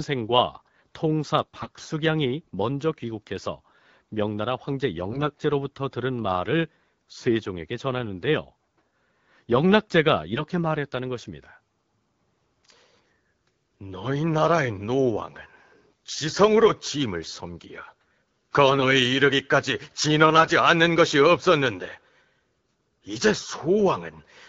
원민생과 통사 박숙양이 먼저 귀국해서 명나라 황제 영락제로부터 들은 말을 세종에게 전하는데요. 영락제가 이렇게 말했다는 것입니다. 너희 나라의 노왕은 지성으로 짐을 섬기어 건어에 이르기까지 진언하지 않는 것이 없었는데 이제 소왕은